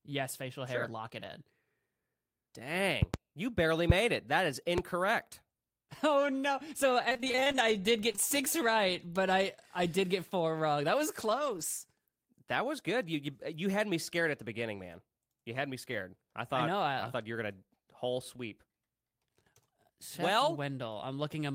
Yes, facial hair. Sure. Lock it in. Dang, you barely made it. That is incorrect. Oh no! So at the end, I did get six right, but I I did get four wrong. That was close. That was good. You you you had me scared at the beginning, man. You had me scared. I thought I, know, I, I thought you were gonna whole sweep. Chef well, Wendell, I'm looking him